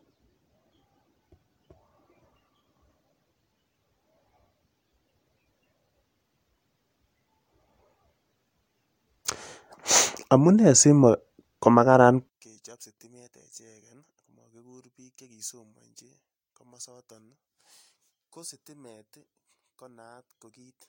sikoma kararan kechob sitimet echeken kamakikur bichoton kosomanchi ih ko sitimet konaat ko kit